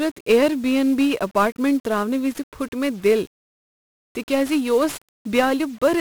air B N B apartment ترٛاونہٕ وِزِ پھُٹ مےٚ دِل تکیاز یہ اوس بیالہِ برٕژ